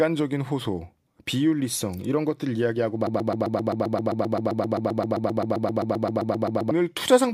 인간적인 호소 비윤리성 이런 것들 이야기하고 투자